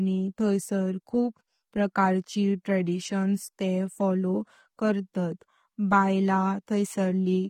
आनी थैसर खूप प्रकारची ट्रॅडिशन्स ते फॉलो करतात। बायल थैसारली